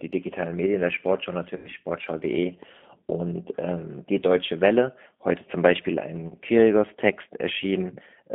die digitalen Medien der Sportschau natürlich, sportschau.de und ähm, die Deutsche Welle. Heute zum Beispiel ein Kyrgios-Text erschienen,